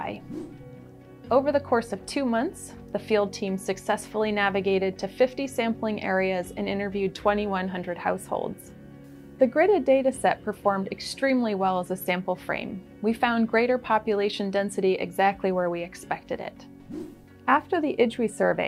Over the course of two months, the field team successfully navigated to 50 sampling areas and interviewed 2,100 households. The gridded dataset performed extremely well as a sample frame. We found greater population density exactly where we expected it. After the Idjwi survey,